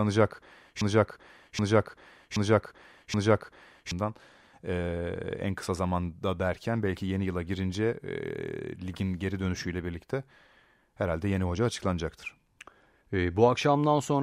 açıklanacak azından. Ee, en kısa zamanda derken belki yeni yıla girince e, ligin geri dönüşüyle birlikte herhalde yeni hoca açıklanacaktır. E, bu akşamdan sonra